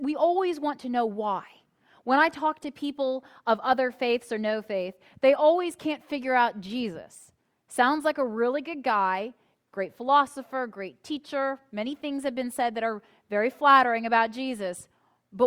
we always want to know why. When I talk to people of other faiths or no faith, they always can't figure out Jesus. Sounds like a really good guy, great philosopher, great teacher. Many things have been said that are very flattering about Jesus, but